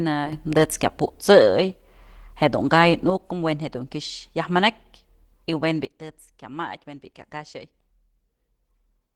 je'e tët's kya put'sëy jedun ka'ay nukëm we'en jedun kyëx yaj manakyë y we'en bi'i tët's kya madyë we'en bi'i kya kaxëy.